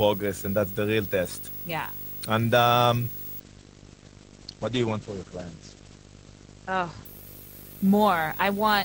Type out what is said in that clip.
progress and that's the real test yeah and um what do you want for your clients oh more i want